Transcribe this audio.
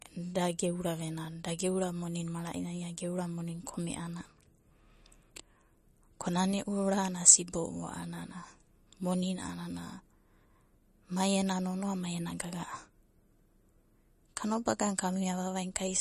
geuravenava monina mara'inana iada geurava monina kome'anana. Ko nana e'urana sibo'u a'anana mai ena nonoa mai ena gaga'a. Kanobagana kamiava vavaina